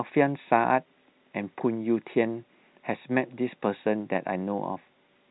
Alfian Sa'At and Phoon Yew Tien has met this person that I know of